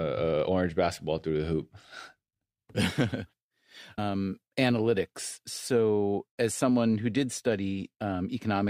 the orange basketball through the hoop. um, analytics. So, as someone who did study um, economics